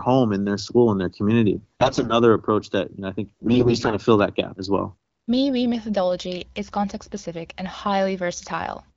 home, in their school, in their community. That's another approach that you know, I think MeWe is trying to fill that gap as well. MeWe methodology is context specific and highly versatile.